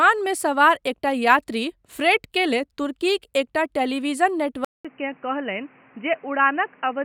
विमानमे सवार एकटा यात्री फ्रैट केले तुर्कीक एकटा टेलीविजन नेटवर्ककेँ कहलनि जे उड़ानक